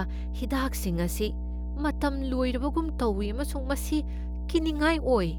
ꯍꯤꯗꯥꯛꯁꯤꯡ ꯑꯁꯤ ꯃꯇꯝ ꯂꯣꯏꯔꯕꯒꯨꯝ ꯇꯧꯢ ꯑꯃꯁꯨꯡ ꯃꯁꯤ ꯀꯤꯅꯤꯡꯉꯥꯏ ꯑꯣꯏ꯫